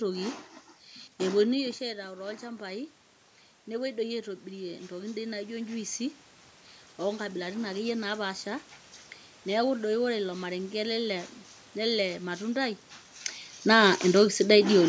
toki eponunui oshi aitau tolchambai nepuoi doi aitobirie ntokitin dii naijo njuisi onkabilaritin akeyie napaasha neeku doi ore ilo marenke lele, lele matundai naa entoki sidai dii